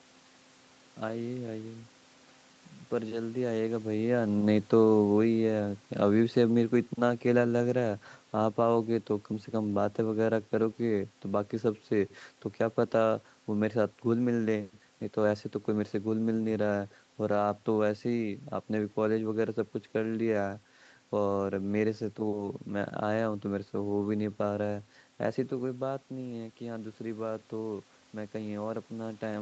आइए आइए पर जल्दी आइएगा भैया नहीं तो वही है अभी से मेरे को इतना अकेला लग रहा है आप आओगे तो कम से कम बातें वगैरह करोगे तो बाकी सबसे तो क्या पता वो मेरे साथ घुल मिल ले नहीं तो ऐसे तो कोई मेरे से घुल मिल नहीं रहा है और आप तो वैसे ही आपने भी कॉलेज वगैरह सब कुछ कर लिया है और मेरे से तो मैं आया हूँ तो मेरे से हो भी नहीं पा रहा है ऐसी तो कोई बात नहीं है कि हाँ दूसरी बात तो मैं कहीं और अपना टाइम वक्त